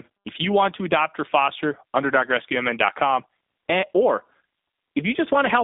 If you want to adopt or foster, underdogrescuemn.com. And, eh, or if you just want to help